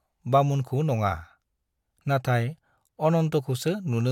बामुनखौ नङा, नाथाय अनन्तखौसो नुनो